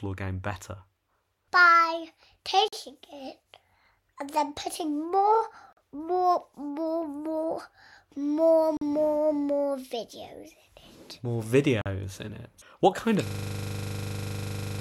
floor game better? By taking it and then putting more, more, more, more, more, more, more videos in it. More videos in it. What kind of the